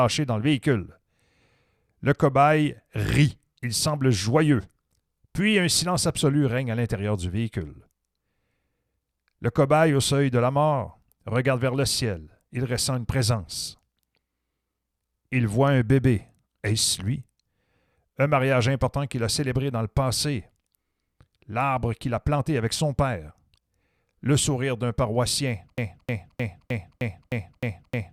relâchée dans le véhicule. Le cobaye rit. Il semble joyeux. Puis un silence absolu règne à l'intérieur du véhicule. Le cobaye au seuil de la mort regarde vers le ciel. Il ressent une présence. Il voit un bébé. Est-ce lui? Un mariage important qu'il a célébré dans le passé. L'arbre qu'il a planté avec son père. Le sourire d'un paroissien.